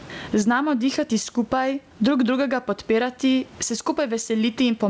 Znamo dihati skupaj, drug drugega podpirati, se skupaj veseliti in